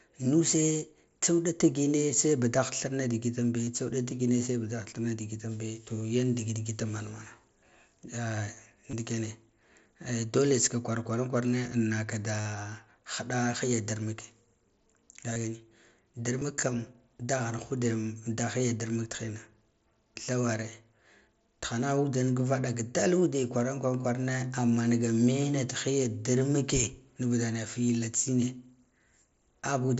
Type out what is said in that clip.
Nuse tsa udan tigine se budah uhirna digid da nbe tsa uda tigine se budah thirna digitanbe toh yandigid git manmana eh nidikene uh dai e tsika kwaran kwarane naka da hida higa dari nuk kagani drinmuk kam deghan ha ude da hiya darmuke tihina ɗha ware ntiha nagh uban dal ude kwaran kwarane amanga mena ta hi yadarmuke mu udane fila tsine amba ude